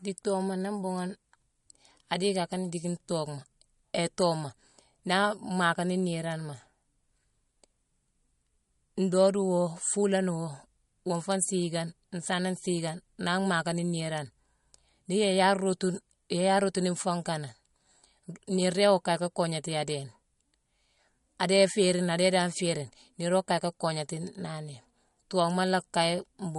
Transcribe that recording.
Dick tooma nii mbhuughune adii yicki akana dickine tookhma, hé tooma, naa a mhaakani niiranema, ndoode woo fuulane woo, wonfane siigane, nsaanone siigane, naa amhaakani niirane, nii yééwoyé arootune-yééya rootuni fuunkanane, niir déé woo kaye ka koognééti adééne. Adéé féérine, adéé dan féérine. Niir woo kaye ka kognééti naani. Tooma nlhaa kaye